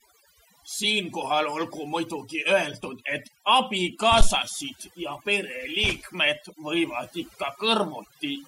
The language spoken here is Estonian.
Siinkohal olgu muidugi öeldud, et abikaasasid ja pereliikmed võivad ikka kõrvuti